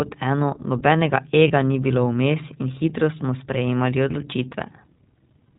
kot eno, nobenega ega ni bilo vmes in hitro smo sprejemali odločitve.